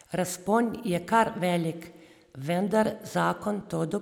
Razpon je kar velik, vendar zakon to